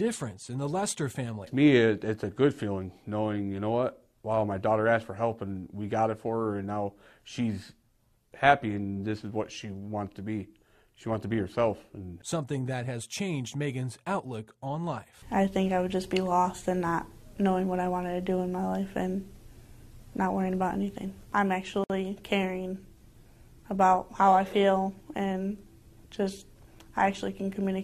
difference in the Lester family. To me, it, it's a good feeling knowing, you know what, wow, my daughter asked for help and we got it for her, and now she's happy and this is what she wants to be. She wants to be herself. And Something that has changed Megan's outlook on life. I think I would just be lost and not knowing what I wanted to do in my life and not worrying about anything. I'm actually caring about how I feel and just I actually can communicate